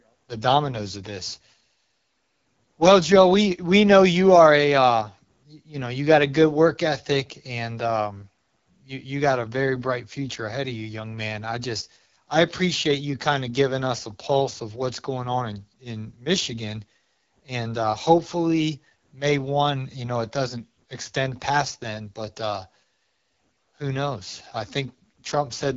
the dominoes of this. Well, Joe, we we know you are a uh, you know you got a good work ethic and um, you you got a very bright future ahead of you, young man. I just I appreciate you kind of giving us a pulse of what's going on in in Michigan, and uh, hopefully May one, you know, it doesn't extend past then, but uh, who knows? I think Trump said